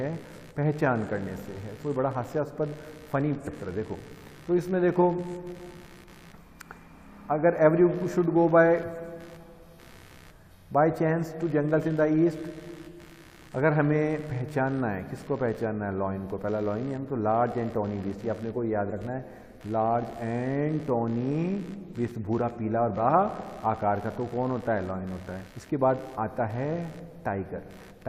hai pehchan karne se hai तो so, बड़ा हास्यास्पद funny chapter dekho to isme dekho agar every should go by by chance to jungles in the east अगर हमें पहचानना है किसको पहचानना है लॉइन को पहला लॉइन यानी तो लार्ज एंड टॉनी बीस्ट ये अपने को याद रखना है लार्ज एंड टोनी बेस भूरा पीला और बड़ा आकार का तो कौन होता है लॉइन होता है इसके बाद आता है टाइगर